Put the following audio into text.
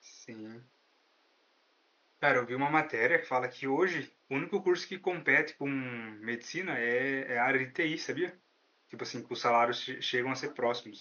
sim. Cara, eu vi uma matéria que fala que hoje o único curso que compete com medicina é, é a área de TI, sabia? Tipo assim, que os salários che- chegam a ser próximos.